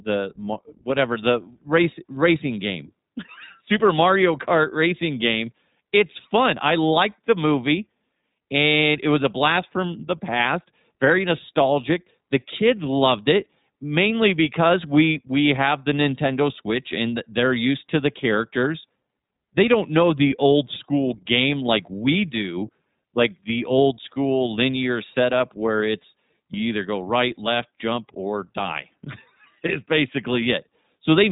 the whatever the race racing game. Super Mario Kart racing game it's fun. I like the movie, and it was a blast from the past. Very nostalgic. The kids loved it mainly because we we have the Nintendo Switch and they're used to the characters. They don't know the old school game like we do, like the old school linear setup where it's you either go right, left, jump or die. is basically it. So they